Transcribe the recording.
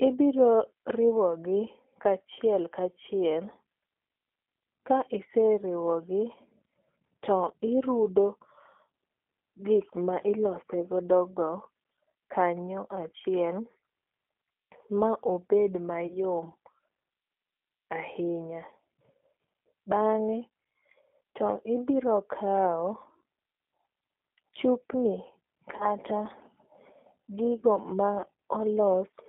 Ibiro riwogi kachiel kachiel ka iseriwgi to irudo gik mailose godogo kanyo achiel ma obed mayom ahinya. Bang'e to ibiro kawo chupni kata gigo ma olos